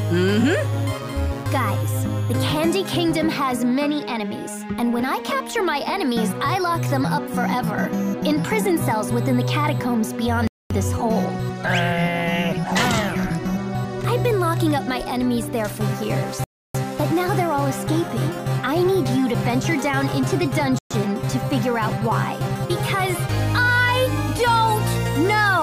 Mm-hmm. Guys, the Candy Kingdom has many enemies, and when I capture my enemies, I lock them up forever. In prison cells within the catacombs beyond this hole. Uh, I've been locking up my enemies there for years, but now they're all escaping. I need you to venture down into the dungeon to figure out why. Because I don't know!